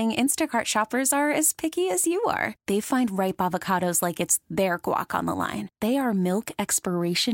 thing Instacart shoppers are as picky as you are. They find ripe avocados like it's their guac on the line. They are milk expiration